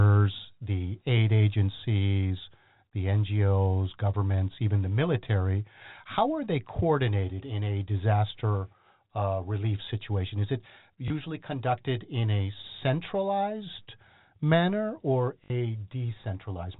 the aid agencies, the NGOs, governments, even the military, how are they coordinated in a disaster uh, relief situation? Is it usually conducted in a centralized manner or a decentralized